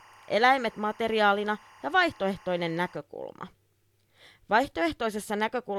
eläimet materiaalina ja vaihtoehtoinen näkökulma. Vaihtoehtoisessa näkökulmassa